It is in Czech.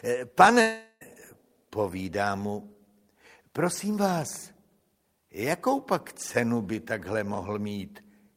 Eh, pane, povídá mu, prosím vás, jakou pak cenu by takhle mohl mít